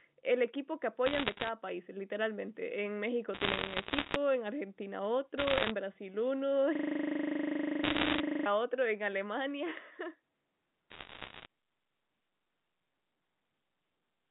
el equipo que apoyan de cada país, literalmente. En México tienen un equipo, en Argentina otro, en Brasil uno, otro, en Alemania.